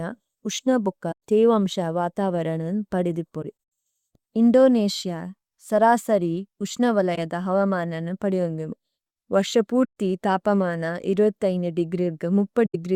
ഉഷ്ണബുകാ തേവാമ്ഷാ വാതാവരന പഡ़ിദി പുല। ഇന്ഡോനേശ്യാ സരാസരീ ഉഷ്ണവലയേദ ഹവമാനന പഡ़ിഓനന। വര്ഷപൂര്തീ താപമാനാ ഇരുപത് അഞ്ച് ദിഗ്രീര്ഗ മുപ്പത് ദിഗ്രീ